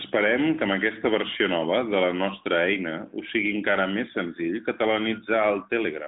Esperem que amb aquesta versió nova de la nostra eina us sigui encara més senzill catalanitzar el Telegram.